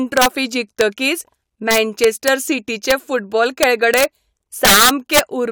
trophy जिखतकीच Manchester सिटीचे football खेळगडे सामके